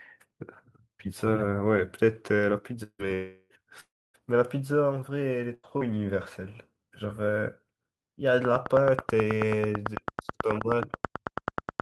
Pizza, euh, ouais, peut-être euh, la pizza, mais... Mais la pizza, en vrai, elle est trop universelle. Genre, euh, il y a de la pâte et des tomates.